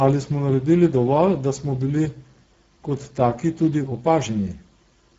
Ali smo naredili dovolj, da smo bili kot taki tudi opaženi?